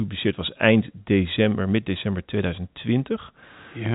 gepubliceerd was, eind december, mid-december 2020, ja.